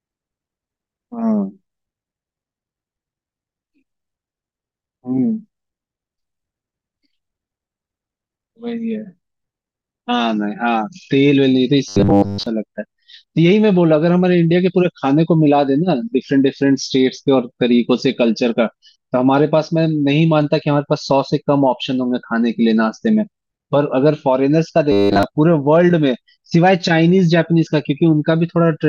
हाँ हम्म वही है हाँ नहीं हाँ तेल वेल नहीं तो इसीलिए बहुत अच्छा लगता है तो यही मैं बोला अगर हमारे इंडिया के पूरे खाने को मिला देना डिफरेंट डिफरेंट स्टेट्स के और तरीकों से कल्चर का तो हमारे पास मैं नहीं मानता कि हमारे पास सौ से कम ऑप्शन होंगे खाने के लिए नाश्ते में पर अगर फॉरेनर्स का देखे ना पूरे वर्ल्ड में सिवाय चाइनीज जापानीज का क्योंकि उनका भी थोड़ा